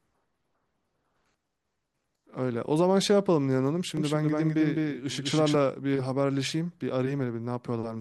Öyle. O zaman şey yapalım Nihan Hanım. Şimdi ben gideyim bir ışıkçılarla bir haberleşeyim. Bir arayayım hele bir ne yapıyorlarmış